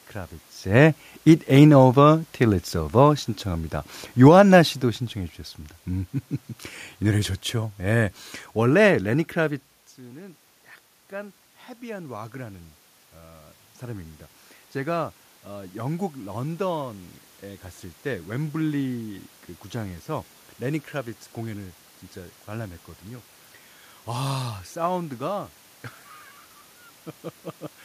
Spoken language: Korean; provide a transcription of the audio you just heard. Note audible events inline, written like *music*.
크라베츠의 It Ain't Over Till It's Over 신청합니다. 요한나 씨도 신청해 주셨습니다. 음, *laughs* 이 노래 좋죠. 예. 원래 레니 크라베츠는 약간 헤비한 와그라는 어, 사람입니다. 제가 어, 영국 런던에 갔을 때 웸블리 그 구장에서 레니 크라비츠 공연을 진짜 관람했거든요. 와 아, 사운드가 *laughs*